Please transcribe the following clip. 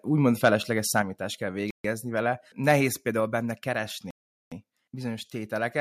úgymond felesleges számítást kell végezni vele. Nehéz például benne keresni bizonyos tételeket,